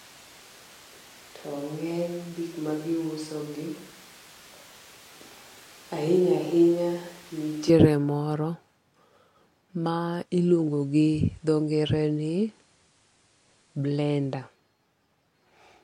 To ng'eny gik magiuso gi ahinya ahinya nitiere moro ma iluongo gi dho ngere ni blender.